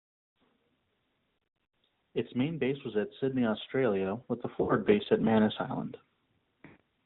Its main base was at Sydney, Australia, with a forward base at Manus Island.